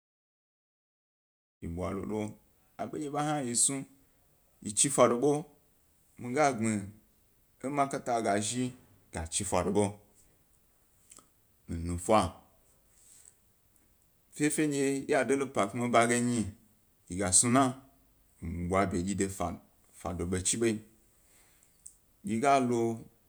sandye hni ḃo hyi ḃwa dodo, a ḃondye ba hna yi snu yi chi fa do ḃe mi ga gbmi makanta ga zhi, yi ga chi fa doḃe, yi nufu, fefe ndye ga de lo pa kpmi ba ge nyi, mi gas nu na, mi ga ḃwa bidyi de fa doḃo chi be yi, he ga lo